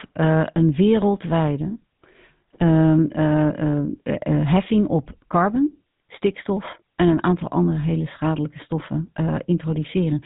uh, een wereldwijde Ehm, eh, eh, eh, heffing op carbon, stikstof en een aantal andere hele schadelijke stoffen introduceren.